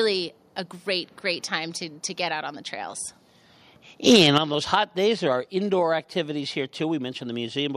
really a great, great time to, to get out on the trails. And on those hot days, there are indoor activities here too. We mentioned the museum